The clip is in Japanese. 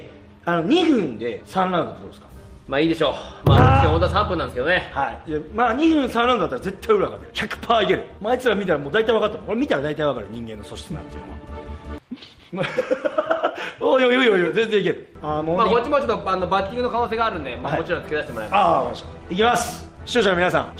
あの、2分で3ラウンドってどうですかまあいいでしょう、まあ、オーダー3分なんですけどね、はい、いやまあ2分3ラウンドだったら絶対裏が出る、100%いける、まあ、あいつら見たらもう大体分かったもん、俺見たら大体分かる、人間の素質なんていうのは。おいよいよいおい全然いけるあもう、まあ、こっちもちょっとあのバッティングの可能性があるんで、まあ、もちろんつけ出してもらいます、ああ分かりましたいきます視聴者の皆さん